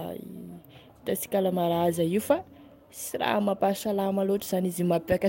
hitasika le malaza io fa sy raha mampahasalama loatry zany izy io, mampiakatry